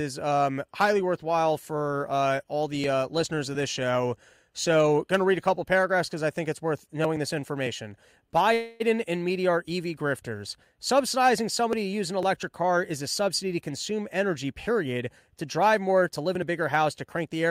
is um, highly worthwhile for uh, all the uh, listeners of this show so, going to read a couple paragraphs because I think it's worth knowing this information. Biden and media are EV grifters. Subsidizing somebody to use an electric car is a subsidy to consume energy, period, to drive more, to live in a bigger house, to crank the air